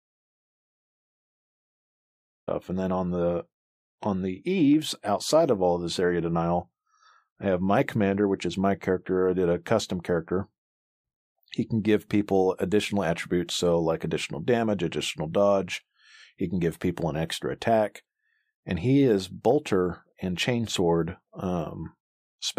stuff. And then on the on the eaves outside of all this area denial, I have my commander, which is my character. I did a custom character. He can give people additional attributes, so like additional damage, additional dodge. He can give people an extra attack, and he is bolter and chainsword um,